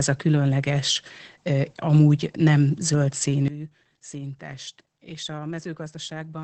ez a különleges, amúgy nem zöld színű szintest. És a mezőgazdaságban